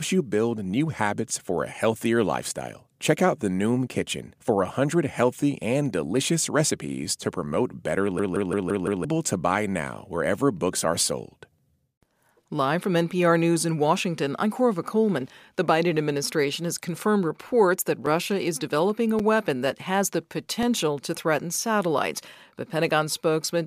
you build new habits for a healthier lifestyle. Check out The Noom Kitchen for 100 healthy and delicious recipes to promote better living. Available to buy now wherever books are sold. Live from NPR News in Washington, I'm Corva Coleman. The Biden administration has confirmed reports that Russia is developing a weapon that has the potential to threaten satellites. But Pentagon spokesman